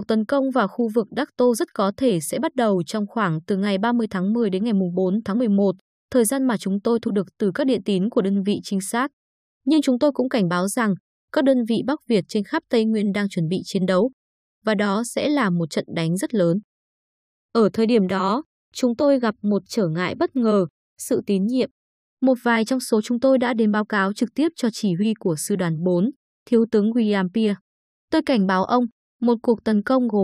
tấn công vào khu vực Đắc Tô rất có thể sẽ bắt đầu trong khoảng từ ngày 30 tháng 10 đến ngày 4 tháng 11, thời gian mà chúng tôi thu được từ các điện tín của đơn vị trinh sát. Nhưng chúng tôi cũng cảnh báo rằng các đơn vị Bắc Việt trên khắp Tây Nguyên đang chuẩn bị chiến đấu, và đó sẽ là một trận đánh rất lớn. Ở thời điểm đó, chúng tôi gặp một trở ngại bất ngờ, sự tín nhiệm. Một vài trong số chúng tôi đã đến báo cáo trực tiếp cho chỉ huy của sư đoàn 4, Thiếu tướng William Pierre. Tôi cảnh báo ông, một cuộc tấn công